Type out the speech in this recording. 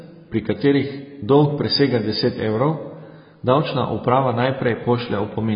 pri katerih dolg presega deset evrov, davčna uprava najprej pošlje opomin.